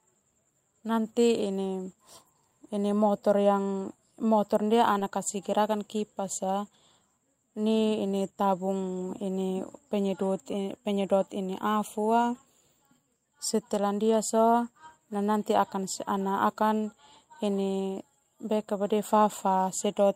nanti motor ndia ana kasih gerakan kipas tabung penyedot ini afu aona ana akan fafa sedot